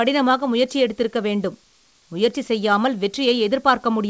கடினமாக முயற்சி எடுத்திருக்க வேண்டும். முயற்சி செய்யாமல் வெற்றியை எதிர்பார்க்க